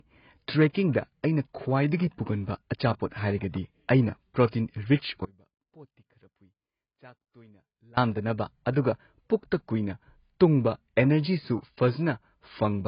ꯇ꯭ꯔꯦꯀꯤꯡꯗ ꯑꯩꯅ ꯈ꯭ꯋꯥꯏꯗꯒꯤ ꯄꯨꯒꯟꯕ ꯑꯆꯥꯄꯣꯠ ꯍꯥꯏꯔꯒꯗꯤ ꯑꯩꯅ ꯄ꯭ꯔꯣꯇꯤꯟ ꯔꯤꯆ ꯂꯥꯝꯗꯅꯕ ꯑꯗꯨꯒ ꯄꯨꯛꯇ ꯀꯨꯏꯅ ꯇꯨꯡꯕ ꯑꯦꯅꯔꯖꯤꯁꯨ ꯐꯖꯅ ꯐꯪꯕ